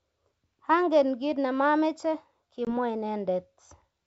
"Angen kiit ne mameche ,"kimwa inendet.